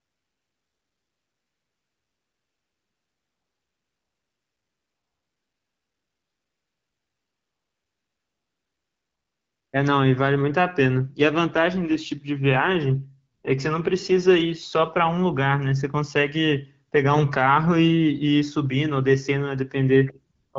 é não, e vale muito a pena. E a vantagem desse tipo de viagem é que você não precisa ir só para um lugar, né? Você consegue pegar um carro e, e ir subindo ou descendo, a depender